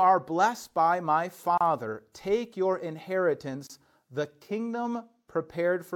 are blessed by my Father, take your inheritance, the kingdom prepared for